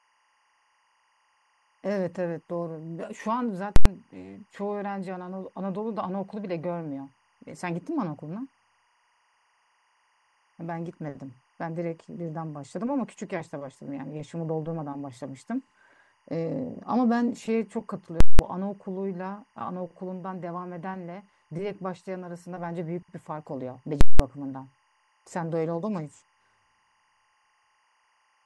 Evet evet doğru. Ya Şu an zaten e, çoğu öğrenci Anadolu, Anadolu'da anaokulu bile görmüyor. E, sen gittin mi anaokuluna? Ben gitmedim. Ben direkt birden başladım ama küçük yaşta başladım yani yaşımı doldurmadan başlamıştım. Ee, ama ben şeye çok katılıyorum. Bu anaokuluyla, e, anaokulundan devam edenle direkt başlayan arasında bence büyük bir fark oluyor beceri bakımından. Sen de öyle oldu mu hiç?